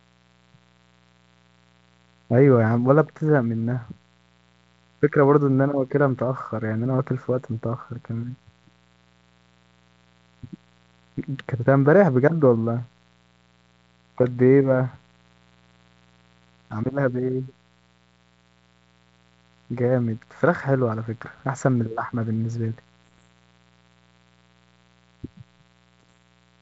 أيوة يا عم ولا بتزهق منها فكرة برضو إن أنا واكلها متأخر يعني أنا واكل في وقت متأخر كمان كانت امبارح بجد والله قد إيه بقى عاملها بإيه جامد فراخ حلو على فكرة أحسن من اللحمة بالنسبة لي